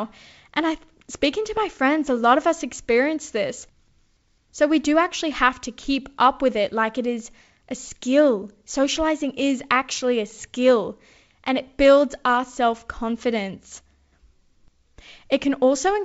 And I, speaking to my friends, a lot of us experience this. So we do actually have to keep up with it like it is a skill. Socializing is actually a skill and it builds our self confidence. It can also